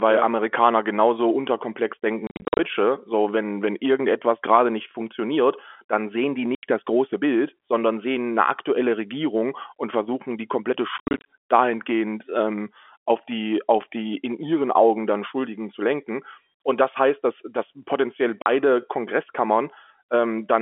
weil ja. Amerikaner genauso unterkomplex denken wie Deutsche. So, wenn, wenn irgendetwas gerade nicht funktioniert, dann sehen die nicht das große Bild, sondern sehen eine aktuelle Regierung und versuchen die komplette Schuld dahingehend ähm, auf, die, auf die in ihren Augen dann Schuldigen zu lenken. Und das heißt, dass, dass potenziell beide Kongresskammern ähm, dann